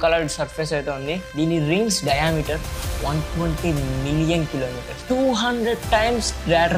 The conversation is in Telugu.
కలర్డ్ సర్ఫేస్ అయితే ఉంది దీని rings diameter one twenty million kilometres two hundred times greater